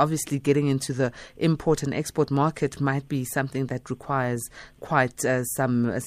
obviously, getting into the import and export market might be something that requires quite uh, some uh,